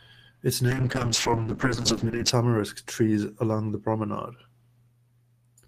Its name comes from the presence of many tamarisk trees along the promenade.